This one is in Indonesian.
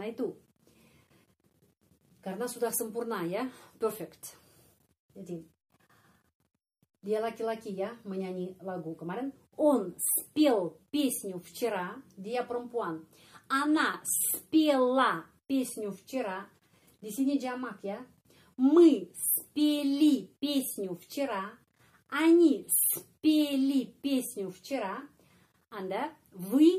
itu. Karena sudah sempurna ya, perfect. Jadi dia laki-laki ya menyanyi lagu kemarin. Он спел песню вчера, dia perempuan. Она спела песню вчера. Di sini jamak ya. Мы спели песню вчера. Они спели песню вчера. Anda, вы